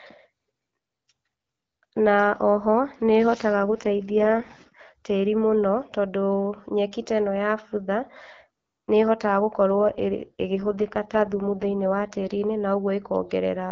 Na oho nĩ ĩhotaga gũteithia tĩri mũno tondũ nyeki ta ĩno yabutha nĩĩhotaga gũkorwo ĩgĩhũthĩka ta thumu thĩĩnĩe wa tĩri-inĩ na ũguo ĩkongerera,